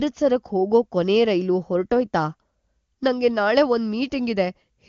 ಅಮೃತ್‌ಸರಕ್ ಹೋಗೋ ಕೊನೇ ರೈಲು ಹೊರ್ಟೋಯ್ತಾ? ನಂಗೆ ನಾಳೆ ಒಂದ್‌ ಮೀಟಿಂಗ್ ಇದೆ,